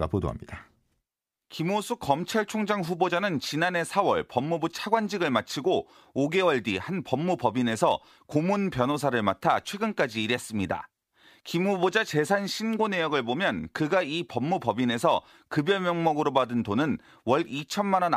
보도합니다. 김호수 검찰총장 후보자는 지난해 4월 법무부 차관직을 마치고 5개월 뒤 한 법무법인에서 고문 변호사를 맡아 최근까지 일했습니다. 김 후보자 재산 신고 내역을 보면 그가 이 법무법인에서 급여 명목으로 받은 돈은 월 2천만 원